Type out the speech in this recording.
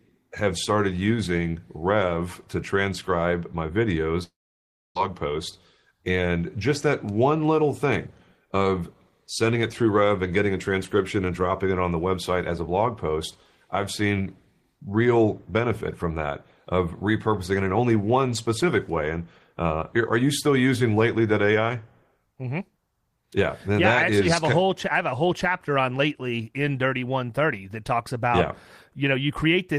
have started using Rev to transcribe my videos blog posts. And just that one little thing of sending it through Rev and getting a transcription and dropping it on the website as a blog post, I've seen real benefit from that of repurposing it in only one specific way. And uh, are you still using Lately that AI? Mm-hmm. Yeah, yeah. I actually have a whole cha- I have a whole chapter on Lately in Dirty One Thirty that talks about yeah. you know you create this